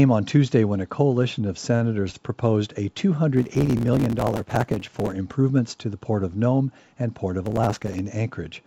on Tuesday when a coalition of senators proposed a $280 million package for improvements to the Port of Nome and Port of Alaska in Anchorage,